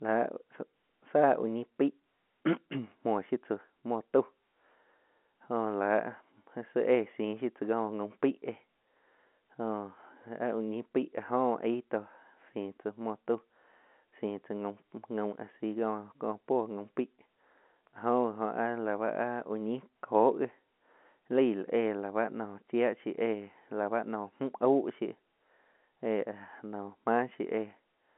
lá tzá úh ñih peih muo shiu tzáh muo tauh jó láh si éh sih shiu tsá kóh gaum peig éh jó áh úh ñih peig áh joh eig tóh sih tzoa muo tau sih tzá gaum ási cóh puoh gaum pei áh ji oh áh la báh, áh úh ñih kóh gih leig la éh lau bá naum chia shiu éh la bá naum mju aug shiu éh noum máh shiu éh